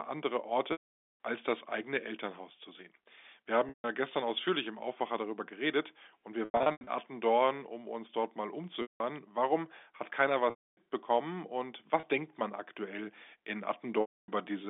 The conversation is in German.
andere Orte als das eigene Elternhaus zu sehen. Wir haben ja gestern ausführlich im Aufwacher darüber geredet und wir waren in Attendorn, um uns dort mal umzuhören. Warum hat keiner was mitbekommen und was denkt man aktuell in Attendorn über diese